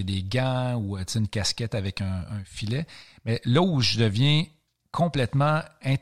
des gants ou euh, une casquette avec un, filet. Mais là où je deviens complètement